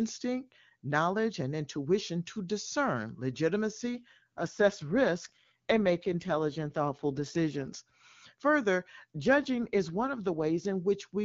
instinct, knowledge, and intuition to discern legitimacy, assess risk, and make intelligent, thoughtful decisions. Further, judging is one of the ways in which we